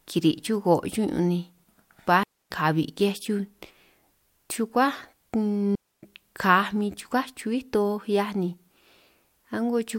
kiri' chuj ko' chuj ñun' ni baj kabi' ki'hiaj chuj, chukuáj káj min chukuá chubíj toj 'hiaj ni a'ngo